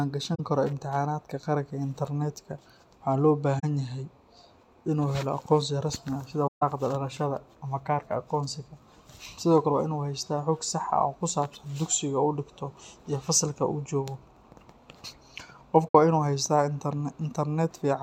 diiwaangashan karo imtixaanaadka qaranka ee intarnetka, waxa loo baahan yahay inuu helo aqoonsi rasmi ah sida waraaqda dhalashada ama kaarka aqoonsiga, sidoo kale waa in uu haystaa xog sax ah oo ku saabsan dugsiga uu dhigto iyo fasalka uu joogo. Qofka waa inuu haystaa internet fiican